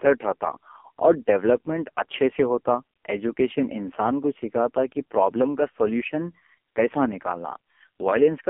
سیٹ رہتا اور ڈیولپمنٹ اچھے سے ہوتا۔ ایڈوکیشن انسان کو سکھاتا کہ پرابلم کا سولوشن کیسا نکالنا، وائلنس